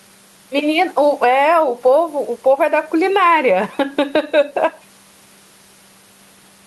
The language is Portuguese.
Menino, o- é, o povo, o povo é da culinária.